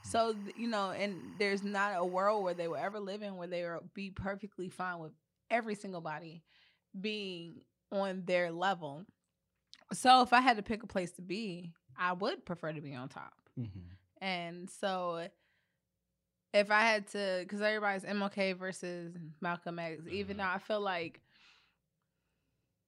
so you know and there's not a world where they will ever live in where they will be perfectly fine with every single body being on their level so if I had to pick a place to be, I would prefer to be on top. Mm-hmm. And so if I had to, because everybody's MLK versus Malcolm X, even mm-hmm. though I feel like